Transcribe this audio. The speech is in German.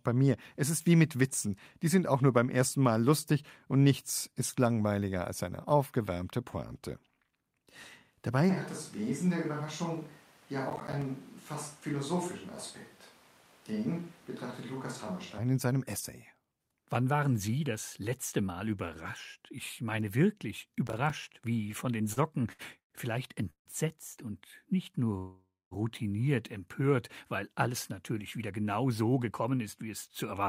bei mir. Es ist wie mit Witzen. Die sind auch nur beim ersten Mal lustig und nichts ist langweiliger als eine aufgewärmte Pointe. Dabei hat das Wesen der Überraschung ja auch einen fast philosophischen Aspekt. Den betrachtet Lukas Hammerstein in seinem Essay. Wann waren Sie das letzte Mal überrascht? Ich meine wirklich überrascht, wie von den Socken, vielleicht entsetzt und nicht nur routiniert empört, weil alles natürlich wieder genau so gekommen ist, wie es zu